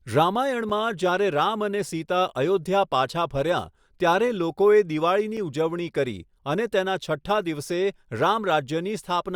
રામાયણમાં, જ્યારે રામ અને સીતા અયોધ્યા પાછાં ફર્યા, ત્યારે લોકોએ દીવાળીની ઉજવણી કરી, અને તેના છઠ્ઠા દિવસે, રામરાજ્યની સ્થાપના